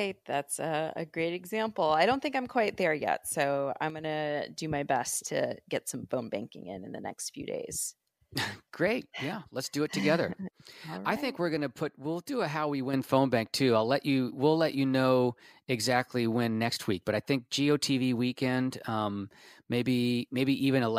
that's a, a, great example. I don't think I'm quite there yet, so I'm going to do my best to get some phone banking in in the next few days. great. Yeah, let's do it together. right. I think we're going to put we'll do a how we win phone bank too. I'll let you we'll let you know exactly when next week, but I think GOTV weekend, um, maybe maybe even